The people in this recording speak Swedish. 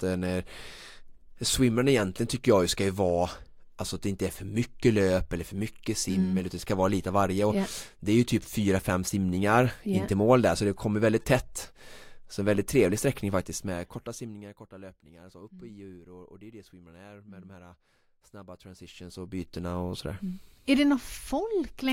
den är, Swimrun egentligen tycker jag ju ska ju vara alltså att det inte är för mycket löp eller för mycket sim mm. eller det ska vara lite av varje och yeah. det är ju typ 4-5 simningar yeah. till mål där så det kommer väldigt tätt så en väldigt trevlig sträckning faktiskt med korta simningar, korta löpningar, så upp mm. och i och ur och, det är det swimrun är med mm. de här snabba transitions och bytena och sådär. Mm. Är det något folk